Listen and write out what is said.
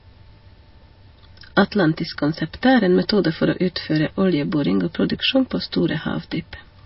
Atlantis-konseptet er en metode for å utføre oljeboring og produksjon på store havdyp.